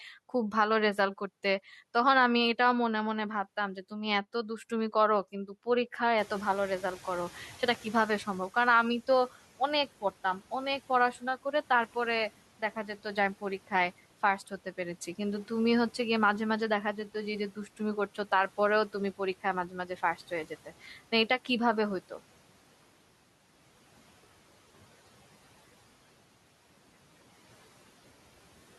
খুব ভালো রেজাল্ট করতে তখন আমি এটাও মনে মনে ভাবতাম যে তুমি এত দুষ্টুমি করো কিন্তু পরীক্ষায় এত ভালো রেজাল্ট করো সেটা কিভাবে সম্ভব কারণ আমি তো অনেক পড়তাম অনেক পড়াশোনা করে তারপরে দেখা যেত যে আমি পরীক্ষায় ফার্স্ট হতে পেরেছি কিন্তু তুমি হচ্ছে গিয়ে মাঝে মাঝে দেখা যেত যে এই যে দুষ্টুমি করছো তারপরেও তুমি পরীক্ষায় মাঝে মাঝে ফার্স্ট হয়ে যেতে না এটা কিভাবে হইতো